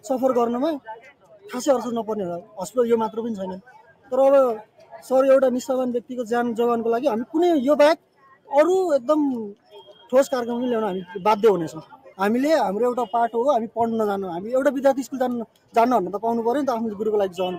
सफर गर्नमा खासै असर नपर्ने होला हस्पिटल यो मात्र पनि छैन तर अब सर एउटा निष्ठावान व्यक्तिको ज्यान जोगाउनको लागि हामी कुनै यो बाहेक अरू एकदम ठोस कार्यक्रम पनि ल्याउन हामी बाध्य हुनेछौँ हामीले हाम्रो एउटा पाठ हो हामी पढ्न नजानु हामी एउटा विद्यार्थी स्कुल जानु जानु भन्न त पाउनु पऱ्यो नि त आफ्नो गुरुको लागि जनको